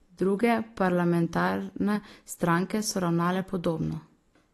Druge parlamentarne stranke so ravnale podobno.